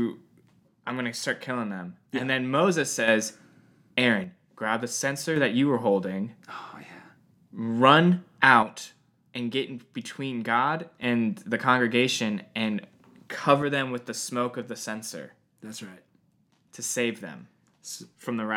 I'm going to start killing them. Yeah. And then Moses says, "Aaron, grab the censer that you were holding. Oh yeah. Run out and get in between God and the congregation and cover them with the smoke of the censer." That's right. To save them from the wrath